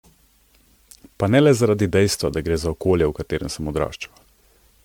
Pa ne le zaradi dejstva, da gre za okolje, v katerem sem odraščal.